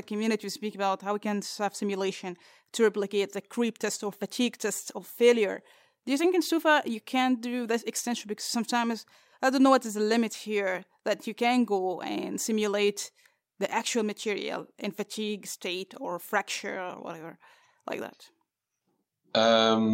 community we speak about how we can have simulation to replicate the creep test or fatigue test or failure. Do you think in SOFA you can do this extension because sometimes I don't know what is the limit here that you can go and simulate the actual material in fatigue state or fracture or whatever like that? Um